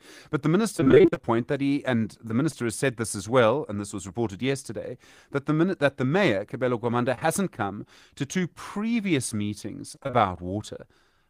But the minister made the point that he, and the minister has said this as well, and this was reported yesterday, that the minute that the mayor, Kabelo Gwamanda, hasn't come to two previous meetings about water.